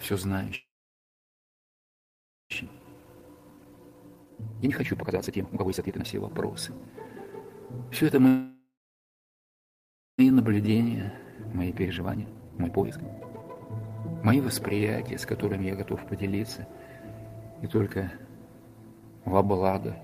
все знающим. Я не хочу показаться тем, у кого есть ответы на все вопросы. Все это мои наблюдения, мои переживания, мой поиск. Мои восприятия, с которыми я готов поделиться, и только во благо,